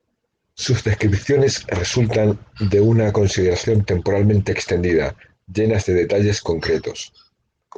Sus descripciones resultan de una consideración temporalmente extendida, llenas de detalles concretos.